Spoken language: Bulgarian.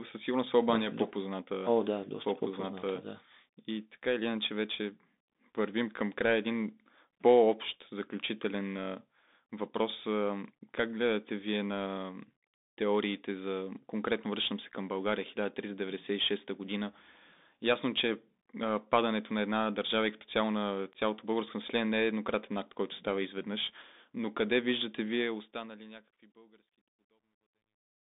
със сигурност в Албания е по-позната. О, да, доста по-позната. по-позната да. И така или иначе вече вървим към края един по-общ заключителен въпрос как гледате вие на теориите за, конкретно връщам се към България, 1396 година. Ясно, че падането на една държава и като цяло на цялото българско население не е еднократен акт, който става изведнъж. Но къде виждате вие останали някакви български подобни владения с